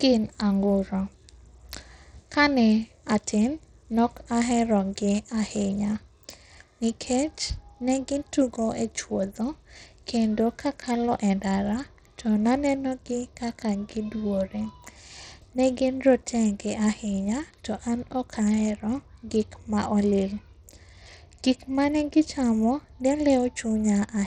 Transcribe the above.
gin anguro. Kane atin nok aherogi ahinya, nikech negi tugo e chuodho kendo kakalo e ndara to nanenogi kaka giduore. Negin rotenge ahinya to an okahero gikma olil. Gikmane gichamo neleo chunya